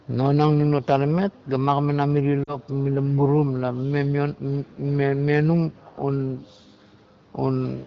nonang nunuo talaet, ga magamanang mirie lop mila murum la mame miona "ma" mame menum un